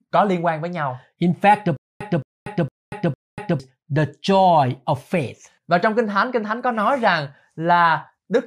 có liên quan với nhau. In fact, the the joy of faith. Và trong Kinh Thánh, Kinh Thánh có nói rằng là đức